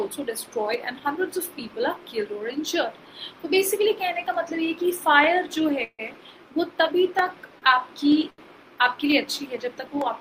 also destroyed and hundreds of people are killed or injured. So basically कहने का मतलब ये कि fire जो है वो तभी तक आपकी आपके लिए अच्छी है जब तक वो